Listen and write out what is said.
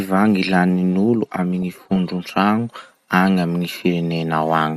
va gny lanin'olo amy gny fondron-tragno any amin'ny firenenao agny?